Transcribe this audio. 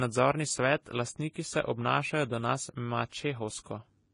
nadzorni svet, lastniki se obnašajo do nas mačehovsko.